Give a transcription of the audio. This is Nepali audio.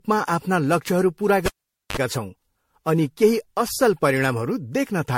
रूपमा आफ्ना लक्ष्यहरू पुरा आएका छौँ अनि केही असल परिणामहरू देख्न